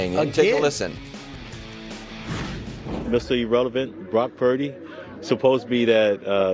in. Take a listen. Mr. Irrelevant, Brock Purdy, supposed to be that, uh,